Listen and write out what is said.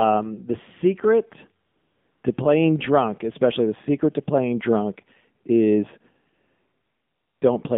Um, the secret to playing drunk, especially the secret to playing drunk, is don't play